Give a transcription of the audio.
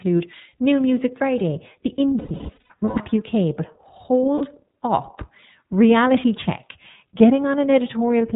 include New Music Friday, The Indie List, Rap UK, but hold up, reality check, getting on an editorial